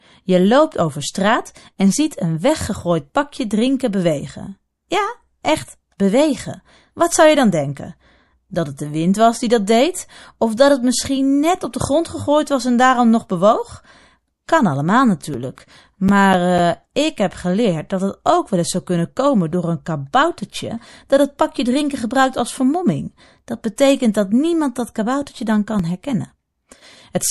je loopt over straat en ziet een weggegooid pakje drinken bewegen. Ja, echt bewegen. Wat zou je dan denken? Dat het de wind was die dat deed? Of dat het misschien net op de grond gegooid was en daarom nog bewoog? Kan allemaal natuurlijk. Maar eh, ik heb geleerd dat het ook wel eens zou kunnen komen door een kaboutertje dat het pakje drinken gebruikt als vermomming. Dat betekent dat niemand dat kaboutertje dan kan herkennen.